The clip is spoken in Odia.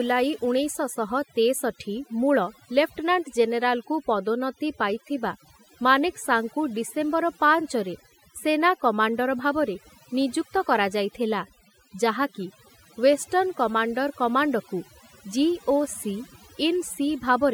ଜୁଲାଇ ଉଣେଇଶଶହ ତେଷଠି ମୂଳ ଲେଫ୍ଟନାଣ୍ଟ-ଜେନେରାଲକୁ ପଦୋନ୍ନତି ପାଇଥିବା ମାନେକ୍‌ଶାଙ୍କୁ ଡିସେମ୍ବର ପାଞ୍ଚରେ ସେନା କମାଣ୍ଡର ଭାବରେ ନିଯୁକ୍ତ କରାଯାଇଥିଲା, ଯାହା କି ୱେଷ୍ଟର୍ଣ୍ଣ କମାଣ୍ଡର କମାଣ୍ଡକୁ 'ଜି.ଓ.ସି. ଇନ୍‌ ସି' ଭାବରେ